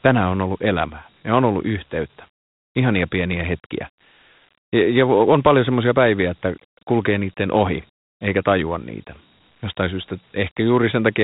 tänään on ollut elämää ja on ollut yhteyttä. Ihania pieniä hetkiä. Ja, ja on paljon semmoisia päiviä, että kulkee niiden ohi eikä tajua niitä. Jostain syystä ehkä juuri sen takia,